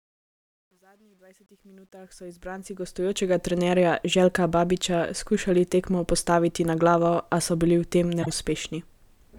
V zadnjih dvajsetih minutah so izbranci gostujočega trenerja Željka Babića skušali tekmo postaviti na glavo, a so bili v tem neuspešni.